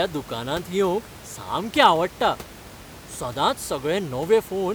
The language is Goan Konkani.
दुकानांत येवंक सामकें आवडटा. सदांच सगळे नवे फोन